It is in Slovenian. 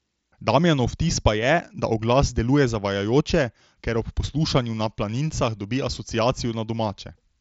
Damjanov vtis pa je, da oglas deluje zavajajoče, ker ob poslušanju Na planincah dobi asociacijo na domače.